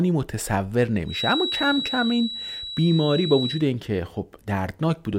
متصور نمیشه اما کم کم این بیماری با وجود اینکه خب دردناک بود و